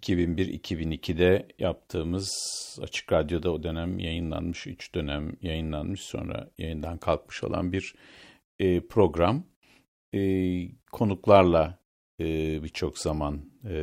2001-2002'de yaptığımız Açık Radyo'da o dönem yayınlanmış, 3 dönem yayınlanmış sonra yayından kalkmış olan bir e, program. E, konuklarla e, birçok zaman e,